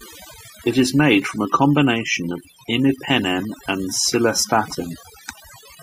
It is made from a combination of imipenem and cilastatin.